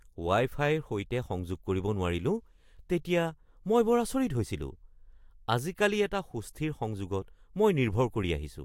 ৱাই-ফাইৰ সৈতে সংযোগ কৰিব নোৱাৰিলো তেতিয়া মই বৰ আচৰিত হৈছিলো। আজিকালি এটা সুস্থিৰ সংযোগত মই নিৰ্ভৰ কৰি আহিছোঁ।